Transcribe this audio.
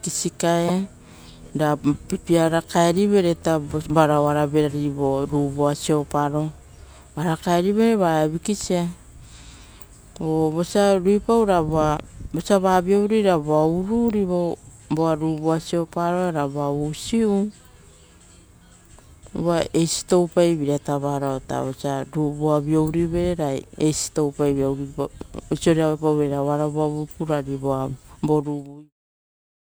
pipia kaiera kaerivere vova ruvua vara vikisa, ra vosa ruipauvere ra ururi ra usiu, uva oisa eisi osa toupai veira, oisio ra oaravu purpape vo ruvua